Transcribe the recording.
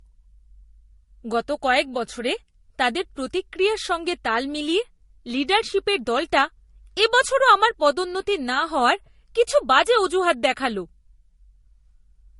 গত কয়েক বছরে তাদের প্রতিক্রিয়ার সঙ্গে তাল মিলিয়ে লীডারশিপের দলটা এবছরও আমার পদোন্নতি না হওয়ার কিছু বাজে অজুহাত দেখালো। কর্মচারী দুই